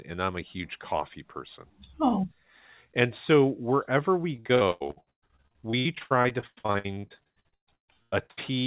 and I'm a huge coffee person. Oh, and so wherever we go, we try to find a tea